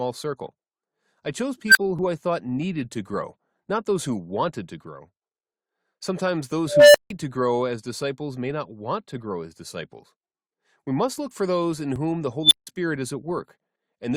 circle. I chose people who I thought needed to grow, not those who wanted to grow. Sometimes those to grow as disciples may not want to grow as disciples. We must look for those in whom the Holy Spirit is at work and